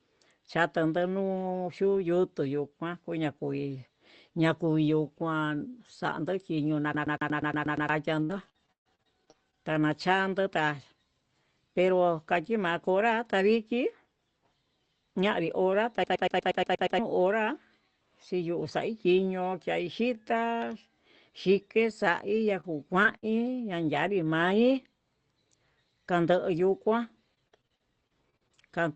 Chatando nuu yuchiotu yuu kuan kuña kui, nakuiyukuan xando kiyuna kayandó tanachando ka'a pero kachina konra tanriki ña'a kuu hora tayuu hora chiñuu xaí kiño xaí xhitá, xhike xaí nakuu kuain nayanri ma'í kando yuu kuan